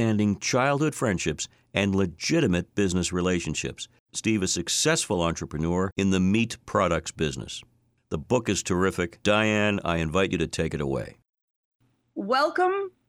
standing childhood friendships and legitimate business relationships. Steve is a successful entrepreneur in the meat products business. The book is terrific. Diane, I invite you to take it away. Welcome